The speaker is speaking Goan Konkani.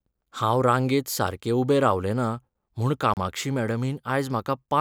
हांव रांगेंत सारकें उबें रावलें ना म्हूण कामाक्षी मॅडमीन आयज म्हाका